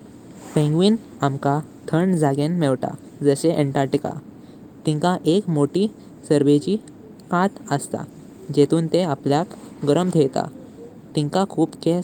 Penguin आमका थंड जगेन मेवता जाशे आंटार्टिका। तिंका एक मोटी चरबेंचे कात अस्तां जेतून तेह अपल्याक गरम थेंता। तिंका खूप केस